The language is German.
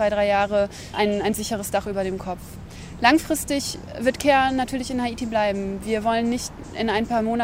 drei Jahre ein, ein sicheres Dach über dem Kopf. Langfristig wird Care natürlich in Haiti bleiben. Wir wollen nicht in ein paar Monaten